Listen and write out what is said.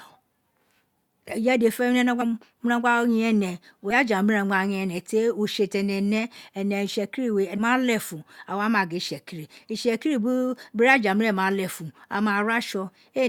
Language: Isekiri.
ireje dede fẹnẹfẹne wino gba yen ẹnẹ, iraja wirn nogba yen ẹnẹ teri utse tene rẹ ẹnẹ itsekiri a ẹnẹ ma lefun a wa ma gin itsekiri, itsekiri biri ira ajam má léfun aghan ma ro atsọn